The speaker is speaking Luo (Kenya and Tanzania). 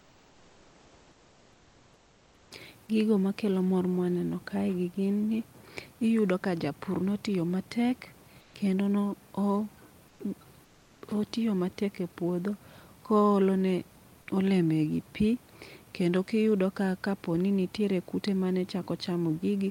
Gigo makelo mor ma waneno kae gi gin n iyudo ka japur ne otiyo matek kendo ne otiyo matek e puodho ka oolone olembegi pi kendo kiyudo kapo ni nitiere kute mane chako chamo gigi